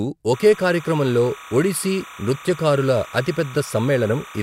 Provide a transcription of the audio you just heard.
ఒకే కార్యక్రమంలో ఒడిస్సీ నృత్యకారుల అతిపెద్ద సమ్మేళనం